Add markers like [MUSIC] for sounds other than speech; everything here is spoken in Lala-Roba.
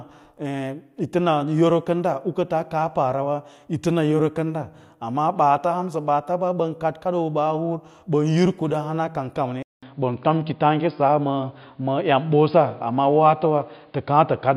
[HESITATION] yi tə na yoro kən ɗa hana kaa parawa yitə na yoro kən da amma hansə baata ɓa, ɓaata ɓən kaɗ kaɗoo ɓaa huũra, ɓən hur kuɗa hana kan kamii ɓən tom kitaãga sa ma embosa amma wa towa tə kaã tə kaɗ